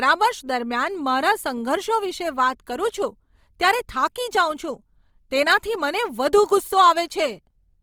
પરામર્શ દરમિયાન મારા સંઘર્ષો વિશે વાત કરું છું, ત્યારે થાકી જાઉં છું. તેનાથી મને વધુ ગુસ્સો આવે છે.